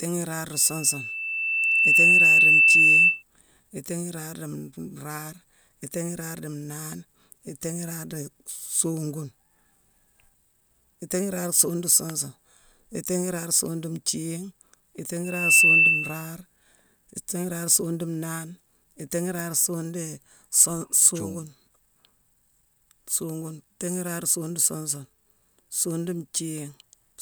itééghi iraare dii suun sune, itééghi iraare dii nthiigh, itééghi iraare dii nraare, itééghi iraare dii nnane, itééghi iraare dii songune, itééghi iraare dii songune dii suun sune, itééghi iraare dii songune dii nthiigh, itééghi iraare dii songune dii nraare, itééghi iraare dii songune dii nnaane, itééghi iraare dii songune dii-song-songune songune, itééghi iraare diii songune dii suun sune, songune dii nthiigh,